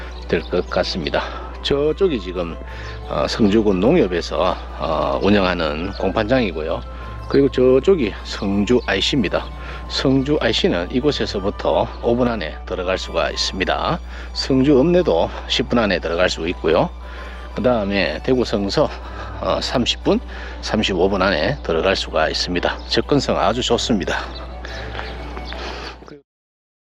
될 것 같습니다. 저쪽이 지금 어, 성주군 농협에서 어, 운영하는 공판장이고요. 그리고 저쪽이 성주 IC입니다. 성주 IC는 이곳에서부터 5분 안에 들어갈 수가 있습니다. 성주 읍내도 10분 안에 들어갈 수 있고요. 그 다음에 대구 성서 30분, 어, 35분 안에 들어갈 수가 있습니다. 접근성 아주 좋습니다. 그리고 동네